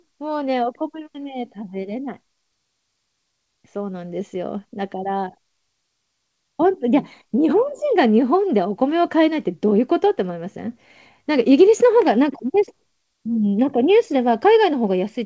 もうね、お米はね、食べれない。そうなんですよ。だから、本当、いや、日本人が日本でお米を買えないってどういうことって思いませんなんかイギリスの方が、なんかニュース、うんなんかニュースでは海外の方が安いっ